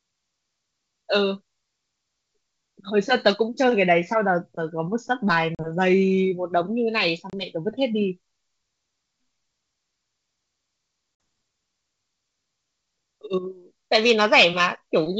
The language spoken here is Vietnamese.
ừ hồi xưa tớ cũng chơi cái đấy sau đó tớ có một sấp bài mà dày một đống như thế này xong mẹ tớ vứt hết đi ừ. tại vì nó rẻ mà kiểu